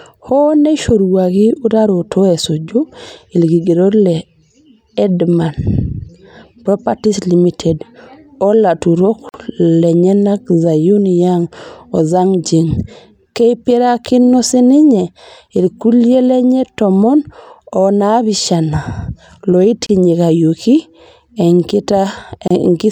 Hoo neishoruaki utaroto esuju ilikigerot le Erdemann Properties Ltd o lautarok lenyanak Zeyun Yang o Zhang Jing, keipirakino sininye ilkulia lenye tomon onaapishana looitinyikayioki